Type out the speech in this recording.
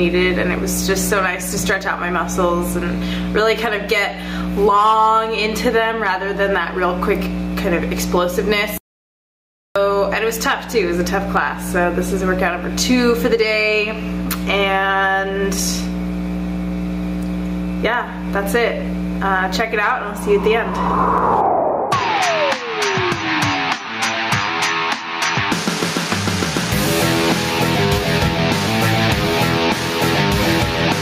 needed and it was just so nice to stretch out my muscles and really kind of get long into them rather than that real quick kind of explosiveness. So, and it was tough too, it was a tough class. So this is workout number two for the day. And yeah, that's it. Uh, check it out and I'll see you at the end.